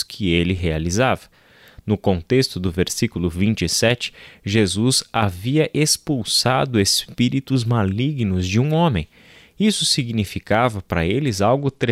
que ele realizava. No contexto do versículo 27, Jesus havia expulsado espíritos malignos de um homem. Isso significava para eles algo